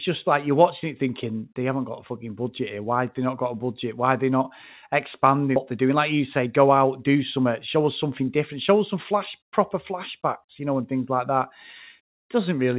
just like you're watching it thinking they haven't got a fucking budget here. Why have they not got a budget? Why are they not expanding what they're doing? Like you say, go out, do something, show us something different, show us some flash proper flashbacks, you know, and things like that. Doesn't really